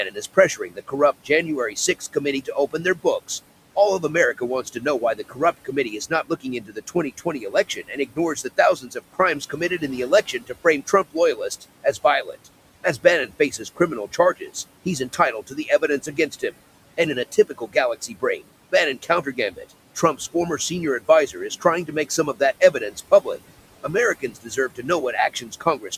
Bannon is pressuring the corrupt January 6 committee to open their books, all of America wants to know why the corrupt committee is not looking into the 2020 election and ignores the thousands of crimes committed in the election to frame Trump loyalists as violent. As Bannon faces criminal charges, he's entitled to the evidence against him. And in a typical galaxy brain, Bannon countergambit, Trump's former senior advisor is trying to make some of that evidence public. Americans deserve to know what actions Congress